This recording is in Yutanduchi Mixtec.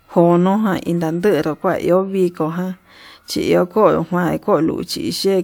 konojan inanderu kua iho viko jan, chi iho ko'o nguan ko'o luchi ye'e